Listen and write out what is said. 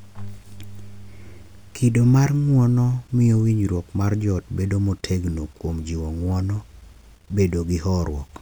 Kido mar ng’uono miyo winjruok mar joot bedo motegno kuom jiwo ng’uono, bedo gi horuok,